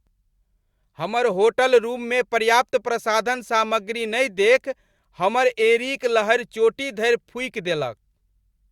हमर होटलरूममे पर्याप्त प्रसाधन सामग्री नहि देखि हमर एंड़ीक लहरि चोटी धरि फूकि देलक।